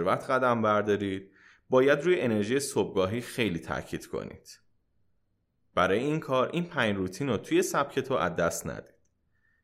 ثروت قدم بردارید باید روی انرژی صبحگاهی خیلی تاکید کنید برای این کار این پنج روتین رو توی سبک تو از دست ندید